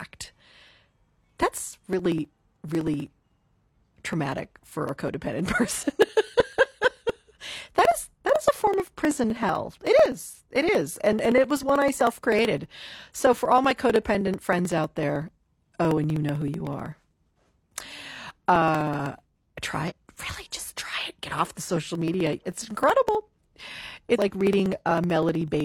That's really really traumatic for a codependent person that is that is a form of prison hell. It is. It is. And and it was one I self-created. So for all my codependent friends out there, oh, and you know who you are. Uh try Really just try it. Get off the social media. It's incredible. like reading uh, Melody